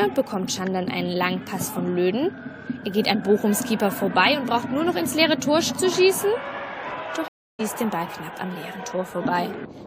bekommt Schandern einen langen Pass von Löden. Er geht an Bochums Keeper vorbei und braucht nur noch ins leere Tor zu schießen. Doch schießt den Ball knapp am leeren Tor vorbei.